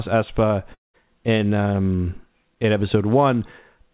Espa in um in episode 1,